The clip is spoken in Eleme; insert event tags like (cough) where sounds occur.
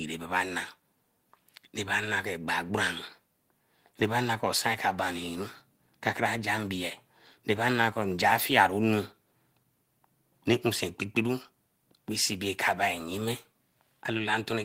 baba na. Raba na kor (unintelligible) raba na kor osan ka baniru, kakara jah imbie, raba na kor nja afierunu, ra usen kpikpiru we sibi ekaby yime damaraka